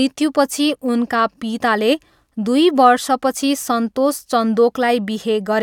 मृत्युपछि उनका पिताले दुई वर्षपछि सन्तोष चन्दोकलाई बिहे गरे।